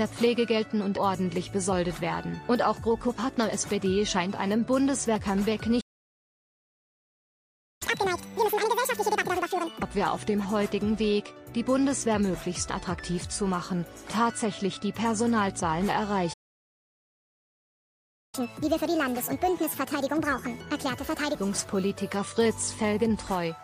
der Pflege gelten und ordentlich besoldet werden. Und auch GroKo-Partner SPD scheint einem Bundeswehr-Comeback nicht abgeneigt, wir müssen eine gesellschaftliche Debatte darüber führen, ob wir auf dem heutigen Weg, die Bundeswehr möglichst attraktiv zu machen, tatsächlich die Personalzahlen erreichen, die wir für die Landes- und Bündnisverteidigung brauchen, erklärte Verteidigungspolitiker Fritz Felgentreu,